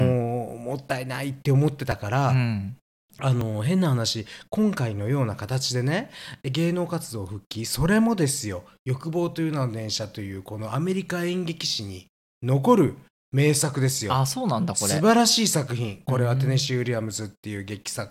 ん、もうもったいないって思ってたから、うんあの変な話今回のような形でね芸能活動復帰それもですよ「欲望という名の電車」というこのアメリカ演劇史に残る名作ですよ。あそうなんだこれ素晴らしい作品これはテネシー・ウィリアムズっていう劇作